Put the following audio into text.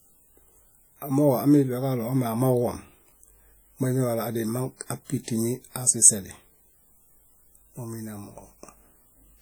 Amooġo amifiaġaɭo omamawa, moiniġaɭo adimaŋapi timi aasiseli: momiinamooġo.